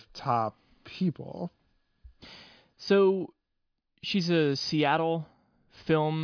with top people. So she's a Seattle film